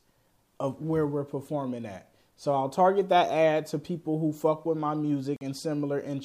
of where we're performing at. So I'll target that ad to people who fuck with my music and similar